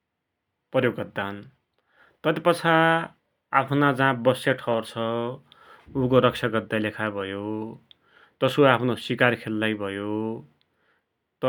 प्रयोग गद्दान। ततिपाछा आफ़्ना जा बस्या ठौर जा छ, उइको रक्षा गद्दाकी लेखा भयो, तसोई आफ्नो शिकार खेल्लाकी भयो, तै